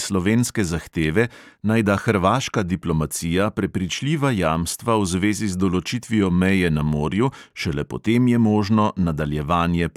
slovenske zahteve, naj da hrvaška diplomacija prepričljiva jamstva v zvezi z določitvijo meje na morju, šele potem je možno nadaljevanje